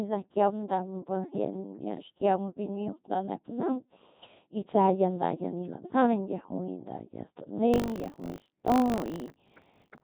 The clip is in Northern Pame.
nda kiaunan ñjie dimiut nep xkiaung dimiut nda nep naung y tseje ya nda nip lanjajañ ya juay ya nda staneng y ya juay stu y